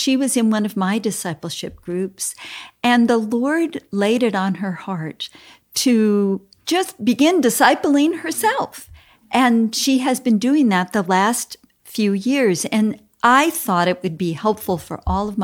she was in one of my discipleship groups, and the Lord laid it on her heart to just begin discipling herself. And she has been doing that the last few years. And I thought it would be helpful for all of